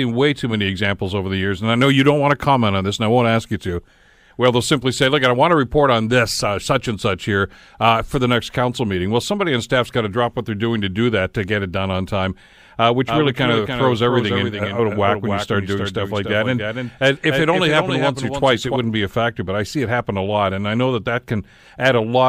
seen way too many examples over the years, and I know you don't want to comment on this, and I won't ask you to. Well, they'll simply say, "Look, I want to report on this, uh, such and such here uh, for the next council meeting." Well, somebody on staff's got to drop what they're doing to do that to get it done on time uh, which really kind of throws everything in, uh, out of whack when you start doing stuff like that. And, and if it only happened once or twice, it wouldn't be a factor. But I see it happen a lot, and I know that that can add a lot